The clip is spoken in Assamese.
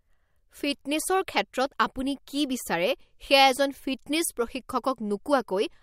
ফিটনেছৰ ক্ষেত্ৰত আপুনি কি বিচাৰে সেয়া এজন ফিটনেছ প্ৰশিক্ষকক নোকোৱাকৈ